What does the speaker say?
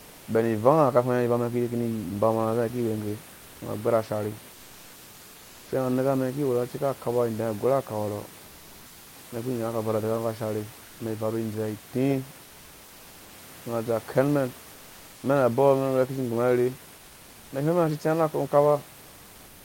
Ben ivanga ka hwenga ivang mɛn kini ki kwenge nga gberh asharhe se nga neka mɛn ki we na ciki akaba idɛ agwerha kawa ro mɛn ki nya nga ka dzeka nggu asharhe mɛn gvabi dzeya iti nga dze akɛn mɛn mɛn abo men kisi gumɛn arherhe mɛn hweng mɛn nga si tsia ru kaba